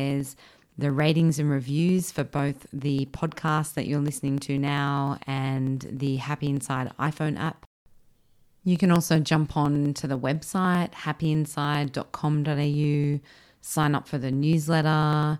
There's the ratings and reviews for both the podcast that you're listening to now and the Happy Inside iPhone app. You can also jump on to the website happyinside.com.au sign up for the newsletter,